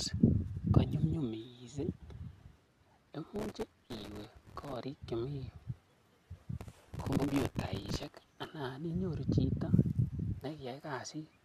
konyumnyum mising. Imuch iwe korik chemi kompyutaishek anan inyoru chito ne kiyai kasit